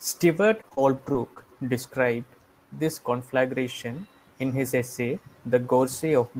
Stewart Holbrook described this conflagration in his essay The Gorse of